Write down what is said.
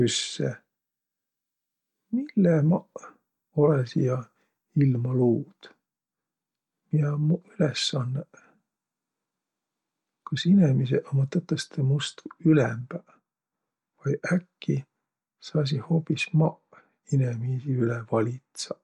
küsse, mille olõ maq siiäq ilma luud? Miä um muq ülesannõq? Kas inemiseq ummaq ummaq tõtõstõ must ülembäq? Vai äkki saasiq hoobis maq inemiisi üle valitsaq?